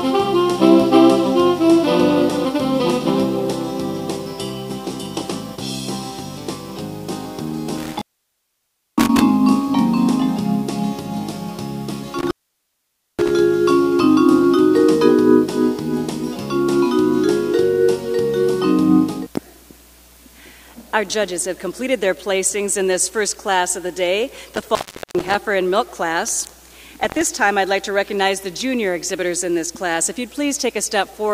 Our judges have completed their placings in this first class of the day, the heifer and milk class. At this time, I'd like to recognize the junior exhibitors in this class. If you'd please take a step forward